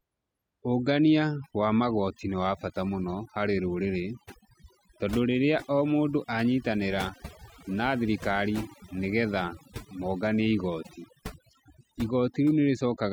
Ũngania wa magoti nĩ wabata mũno harĩ rũrĩrĩ, tondũ rĩrĩa o mũndũ anyitanĩra na thirikari nĩ getha monganie igoti, igoti rĩu nĩrĩcokaga